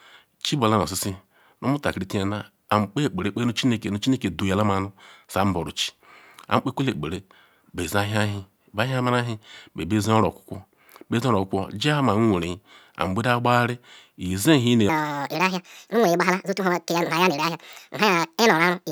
chibula nu oshishi omutakiri tiana ankpekperi kpenu chineke nu chineke duyala manu sian buruchi an kpekole ekperi beshia ewhi mehia mara ewhi be bezi oro-okwukwo besi oro okwukwo jiwa nu nweren an bede egbara izi nu hunu eri-ahia ru nweren agbahala le ya nu aya neriahia huuu ino aruanru